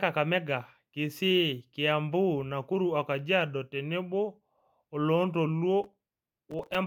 Kakamega, kisii, kiambu, nakuru o kajiado tenebo oloontoluo o